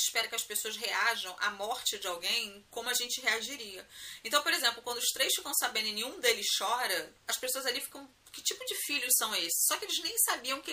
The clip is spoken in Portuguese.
espera que as pessoas reajam à morte de alguém, como a gente reagiria. Então, por exemplo, quando os três ficam sabendo e nenhum deles chora, as pessoas ali ficam que tipo de filhos são esses? Só que eles nem sabiam que